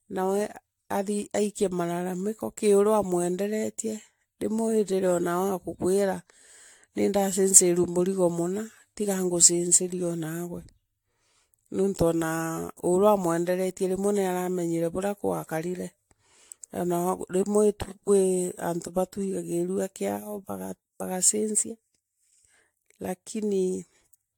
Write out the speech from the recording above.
nawe athii aikie marare miko kiiri uro wamwenderetie rimwe withire onawe agukuira nindaaclarue murigo muna tiga nguanarie o naagwe nonto ona. ura omwendoretie rimwe naaramenyire bura gwaakarire. rimwe. tu. kwi antu batuiyogirua kiao. bagacinua. lakini